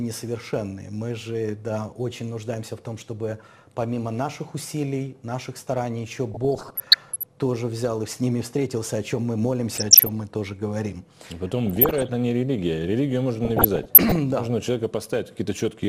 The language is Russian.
несовершенные, мы же да, очень нуждаемся в том, чтобы помимо наших усилий, наших стараний, еще Бог тоже взял и с ними встретился, о чем мы молимся, о чем мы тоже говорим. И потом вера это не религия. Религию можно навязать. да. Можно человека поставить какие-то четкие